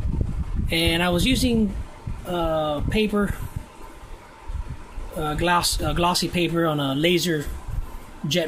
And I was using uh, paper, uh, uh, glossy paper on a laser jet